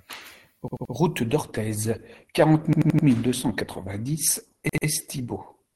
Route d'Orthez, quarante mille deux cent quatre-vingt-dix Estibeaux